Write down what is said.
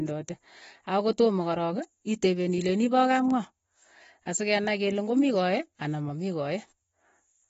mawendoti, aak ko tomo korook, itepeen ileeini ipo kap ngoo, asikenai kele ngo mii koe anan ma mii koe,